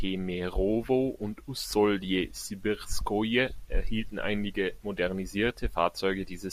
Kemerowo und Ussolje-Sibirskoje erhielten einige modernisierte Fahrzeuge dieses